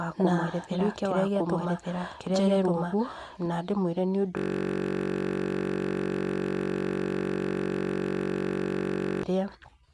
na ndũĩke wa kũmwerethera kĩrĩa gĩatũma njererwo ũgũo na ndĩmwĩre nĩ ũndũ kĩrĩa